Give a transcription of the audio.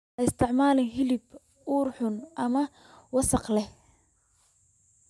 Ha isticmaalin hilib ur xun ama wasakh leh.